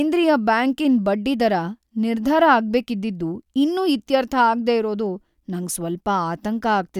ಕೇಂದ್ರೀಯ ಬ್ಯಾಂಕಿನ್ ಬಡ್ಡಿದರ ನಿರ್ಧಾರ ಆಗ್ಬೇಕಿದ್ದಿದ್ದು ಇನ್ನೂ ಇತ್ಯರ್ಥ ಆಗ್ದೇ ಇರೋದು ನಂಗ್ ಸ್ವಲ್ಪ ಆತಂಕ ಆಗ್ತಿದೆ.